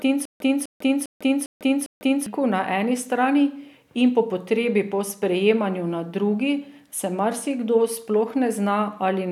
vrtincu stiku na eni strani in po potrebi po sprejemanju na drugi se marsikdo sploh ne zna ali